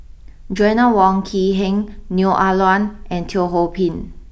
Joanna Wong Quee Heng Neo Ah Luan and Teo Ho Pin